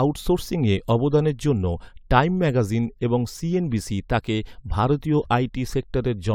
আউটসোর্সিংয়ে অবদানের জন্য Time magazine এবং সিএনবিসি তাকে 'ভারতীয় আইটি সেক্টরের